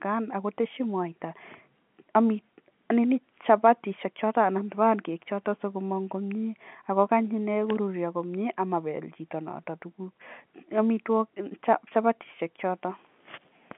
sikochopak